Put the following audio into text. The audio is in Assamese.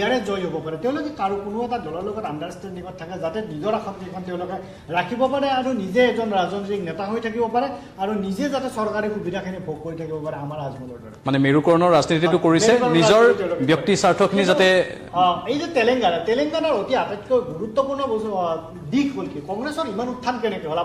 বিয়াৰে জয় হ'ব পাৰে তেওঁলোকে কাৰো কোনো এটা দলৰ লগত আণ্ডাৰষ্টেণ্ডিঙত থাকে যাতে নিজৰ আসনকেইখন তেওঁলোকে ৰাখিব পাৰে আৰু নিজে এজন ৰাজনৈতিক নেতা হৈ থাকিব পাৰে আৰু নিজে যাতে চৰকাৰে সুবিধাখিনি ভোগ কৰি থাকিব পাৰে আমাৰ আজমলৰ দৰে মানে মেৰুকৰণৰ ৰাজনীতিটো কৰিছে নিজৰ ব্যক্তি স্বাৰ্থ পাৰ্থখিনি যাতে এই যে তেলেংগানা তেলেংগানাৰ অতি আটাইতকৈ গুৰুত্বপূৰ্ণ বস্তু দিশ হ'ল কি কংগ্ৰেছৰ ইমান উত্থান কেনেকৈ হ'ল